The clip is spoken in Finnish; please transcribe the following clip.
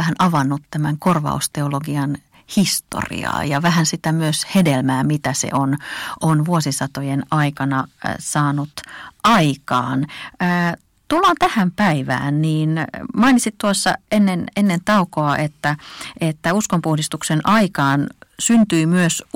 vähän avannut tämän korvausteologian historiaa ja vähän sitä myös hedelmää, mitä se on, on vuosisatojen aikana äh, saanut aikaan. Äh, tullaan tähän päivään, niin mainitsit tuossa ennen, ennen taukoa, että, että uskonpuhdistuksen aikaan syntyi myös